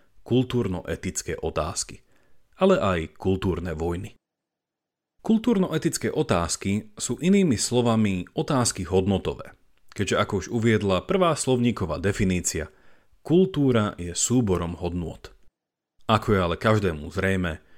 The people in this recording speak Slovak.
kultúrno-etické otázky, ale aj kultúrne vojny. Kultúrno-etické otázky sú inými slovami otázky hodnotové, keďže ako už uviedla prvá slovníková definícia, kultúra je súborom hodnot. Ako je ale každému zrejme,